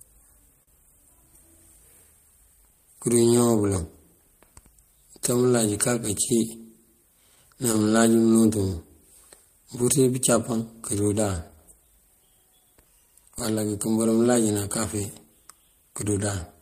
këdu ñawa mëloŋ. Mënto mëlaj kací ná mëlaj mëloot mun mëmpurir pëcapan kadu ndáan. Uwala këkëmbërën mëlaj ná kadu dáan.